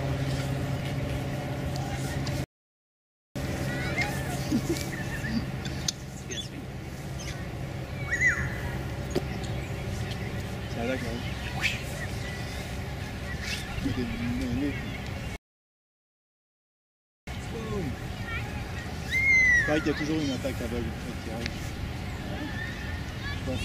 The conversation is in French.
Ça va y a toujours une attaque aveugle ce